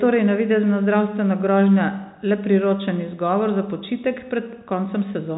torej navidezna zdravstvena grožnja le priročen izgovor za počitek pred koncem sezone?